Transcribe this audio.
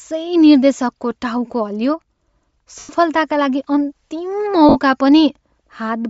निर्देशकको टाउको हल्लियो, सफलताका लागि अन्तिम मौका पनि